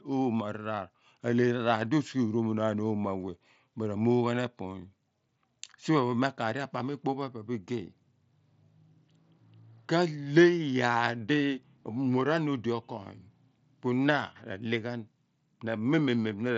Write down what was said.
omo araar, di osighe orumoonmaan omo̱h awe ra muughan epuiny. Sien pho mia kuri akpam okpo phe pe pho egey ka leh iyaar di umor a̱ na odi okoony na raleghan mememem